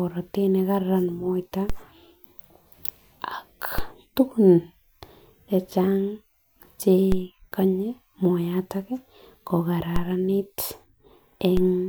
borotet nekaran moita ak tukun chechang chekonye moyaton ko kararanit en